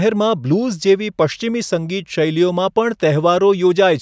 શહેરમાં બ્લૂઝ જેવી પશ્ચિમી સંગીત શૈલીઓમાં પણ તહેવારો યોજાય